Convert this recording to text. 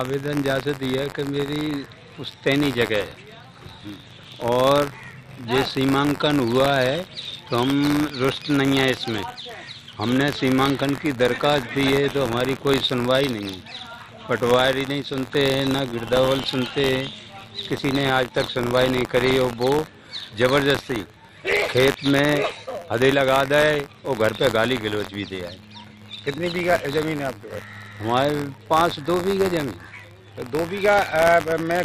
आवेदन जैसे दिया कि मेरी पुश्तैनी जगह है हम्म। और जो हाँ। सीमांकन हुआ है तो हम रुष्ट नहीं है इसमें हमने सीमांकन की दरखास्त दी है तो हमारी कोई सुनवाई नहीं है पटवारी नहीं सुनते हैं ना गिरदावल सुनते हैं किसी ने आज तक सुनवाई नहीं करी और वो ज़बरदस्ती खेत में हदे लगा दे और घर पे गाली गलोच भी दे आए कितनी बीघा ज़मीन है आपके पास हमारे पास दो बीघा ज़मीन तो दो बीघा में